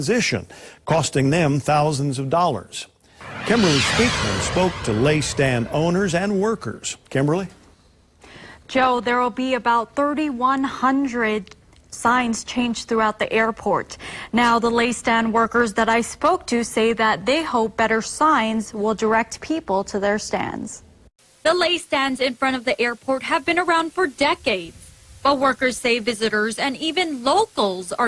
transition, costing them thousands of dollars. Kimberly Speakman spoke to lei stand owners and workers. Kimberly? Joe, there will be about 3,100 signs changed throughout the airport. Now, the lei stand workers that I spoke to say that they hope better signs will direct people to their stands. The lei stands in front of the airport have been around for decades, but workers say visitors and even locals are